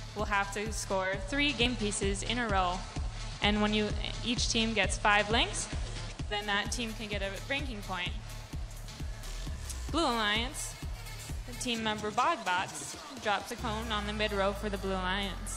will have to score three game pieces in a row. And when you each team gets five links, then that team can get a ranking point. Blue Alliance, the team member Bogbox, drops a cone on the mid row for the Blue Alliance.